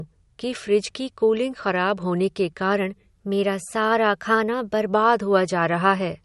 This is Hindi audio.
कि फ्रिज की कूलिंग खराब होने के कारण मेरा सारा खाना बर्बाद हुआ जा रहा है।